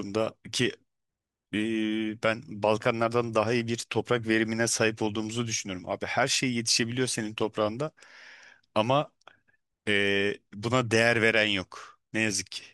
durumda ki Ee, ben Balkanlardan daha iyi bir toprak verimine sahip olduğumuzu düşünüyorum. Abi her şey yetişebiliyor senin toprağında ama ee, buna değer veren yok. Ne yazık ki.